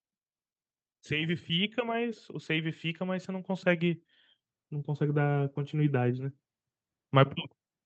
Save fica, mas o save fica, mas você não consegue, não consegue dar continuidade, né? Mas pô,